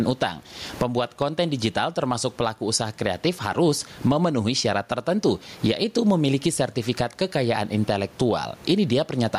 utang. Pembuat konten digital termasuk pelaku usaha kreatif harus memenuhi syarat tertentu, yaitu memiliki sertifikat kekayaan intelektual. Ini dia pernyataannya.